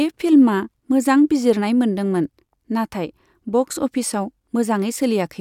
फिल्मआ मोजां बिजिरनाय मोनदोंमोन, नाथाय बक्स अफिसाव मोजाङै सोलियाखैमोन।